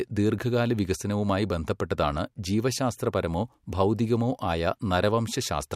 ദീർഘകാല വികസനവുമായി ബന്ധപ്പെട്ടതാണ് ജീവശാസ്ത്രപരമോ ഭൗതികമോ ആയ നരവംശശാസ്ത്രം.